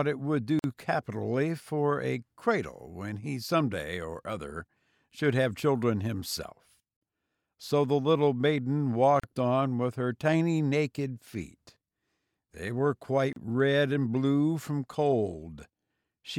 it would do capitally for a cradle when he some day or other should have children himself. So the little maiden walked on with her tiny naked feet. They were quite red and blue from cold, she